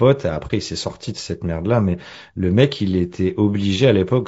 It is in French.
pote, et après, il s'est sorti de cette merde-là, mais le mec, il était obligé à l'époque,